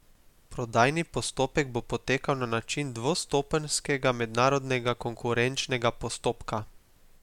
Prodajni postopek bo potekal na način dvostopenjskega mednarodnega konkurenčnega postopka.